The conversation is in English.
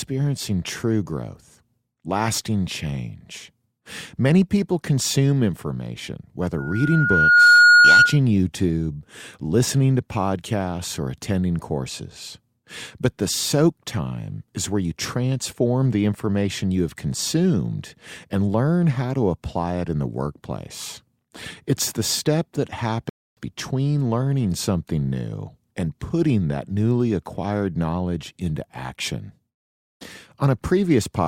experiencing true growth, lasting change. Many people consume information, whether reading books, watching YouTube, listening to podcasts, or attending courses. But the soak time is where you transform the information you have consumed and learn how to apply it in the workplace. It's the step that happens between learning something new and putting that newly acquired knowledge into action. On a previous